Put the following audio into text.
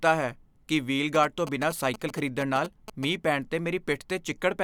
ਹੈ ਕਿ wheel guard ਤੋਂ ਬਿਨਾਂ ਸਾਈਕਲ ਖ਼ਰੀਦਣ ਨਾਲ ਮੀਂਹ ਪੈਣ 'ਤੇ ਮੇਰੀ ਪਿੱਠ 'ਤੇ ਚਿੱਕੜ ਪੈ